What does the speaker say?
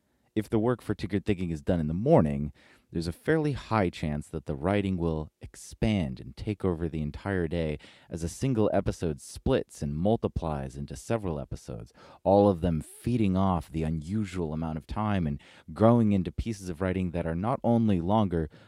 if the work for Tinkered Thinking is done in the morning, there's a fairly high chance that the writing will expand and take over the entire day as a single episode splits and multiplies into several episodes, all of them feeding off the unusual amount of time and growing into pieces of writing that are not only longer,